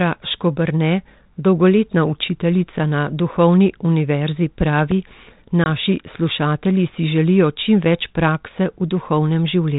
Škoberne, dolgoletna učiteljica na Duhovni univerzi pravi: 'Naši slušatelji si želijo čim več prakse v duhovnem